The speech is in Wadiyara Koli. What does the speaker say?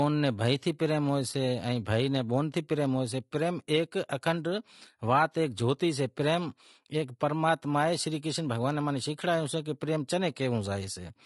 ان بھائی نیں بیہن سیں پریم ہوئیسے پریم ایک اکھنڈ وات سے، بھگوان شری کرشن امیں شیکھڑایو سے کہ پریم چے ناں کہیو زائے